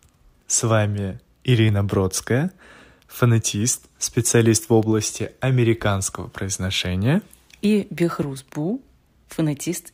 С вами Ирина Бродская, фонетист, специалист в области американского произношения. И Бехрузбу, фонетист